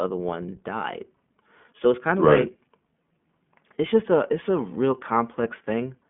other one died, so it's kind of right. like, it's just a it's a real complex thing,